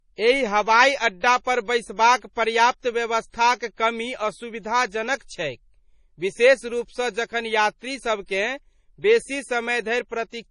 एहि हवाइ अड्डा पर बैसबाक पर्याप्त व्यवस्थाक कमी असुविधाजनक छैक, विशेष रूपसँ जखन यात्रीसभकेँ बेसी समय धरि प्रतीक्षा